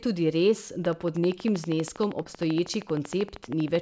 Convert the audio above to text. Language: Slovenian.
tudi res, da pod nekim zneskom obstoječi koncept ni več